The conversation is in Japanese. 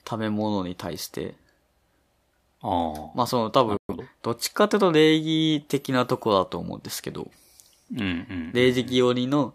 食べ物に対して。ああ。まあその多分、どっちかというと礼儀的なとこだと思うんですけど。うんうん、うん。礼儀寄りの、